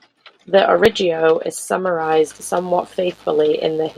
The "Origo" is summarized somewhat faithfully in the